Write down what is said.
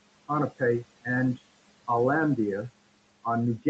Ponape, and Hollandia on New